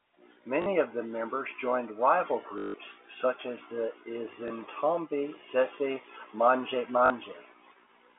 Many of the members joined rival groups such as Izintombi Zesi Manje Manje.